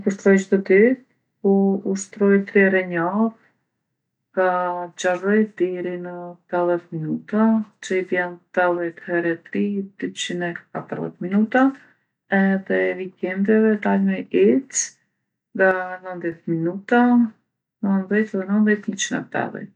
ushtroj çdo ditë, po ushtroj tri here n'javë nga gjashdhet deri në tedhet minuta, që i bjen tedhet here tri, dyqin e katërdhet minuta. Edhe vikendeve dal me ecë nga nondhjetë minuta, nondhet edhe nondhet, niqin e tedhetë.